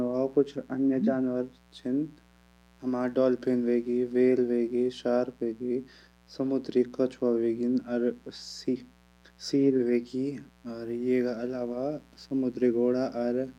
वाला कुछ अन्य जानवर छन डाल्फिन हवेग्या ह्वेल हवेग्या शार्क हवेग्या। समुदी कछुआ ह्वगेन। शील ह्वगेन ये अलावा समुद्री घोडा।